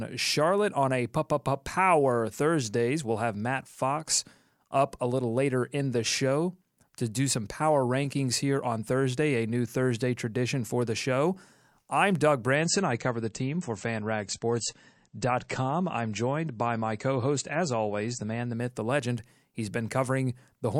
Charlotte on a Power Thursdays. We'll have Matt Fox up a little later in the show to do some power rankings here on Thursday, a new Thursday tradition for the show. I'm Doug Branson. I cover the team for FanRagSports.com. I'm joined by my co host, as always, the man, the myth, the legend. He's been covering the